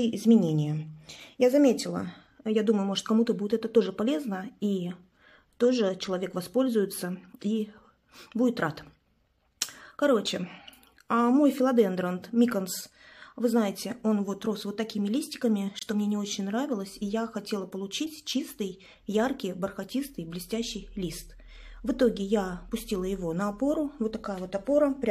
изменения. Я заметила, я думаю, может кому-то будет это тоже полезно, и тоже человек воспользуется и будет рад. Короче, а мой филодендрон Миконс вы знаете, он вот рос вот такими листиками, что мне не очень нравилось, и я хотела получить чистый, яркий, бархатистый, блестящий лист. В итоге я пустила его на опору, вот такая вот опора,